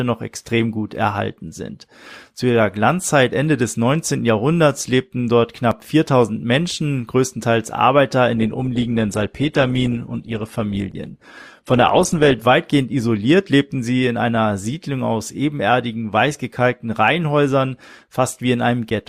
noch extrem gut erhalten sind. Zu ihrer Glanzzeit Ende des 19. Jahrhunderts lebten dort knapp 4000 Menschen, größtenteils Arbeiter in den umliegenden Salpeterminen und ihre Familien. Von der Außenwelt weitgehend isoliert lebten sie in einer Siedlung aus ebenerdigen, weißgekalkten Reihenhäusern, fast wie in einem Ghetto.